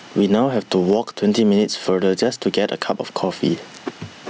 we now have to walk twenty minutes farther just to get a cup of coffee